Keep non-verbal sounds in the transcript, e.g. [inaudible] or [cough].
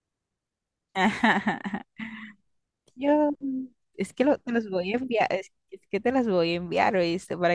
[laughs] Yo Es que lo- te los voy a enviar, es, es que te las voy a enviar, ¿oíste? Para